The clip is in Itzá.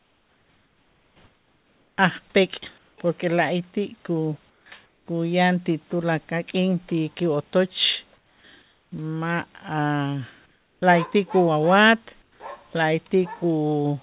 Ajpek' porque la'ayti' ku- kuyaan ti tulakal k'in ti kiwotoch ma' a' la'ayti' kuwawat la'ayti' ku-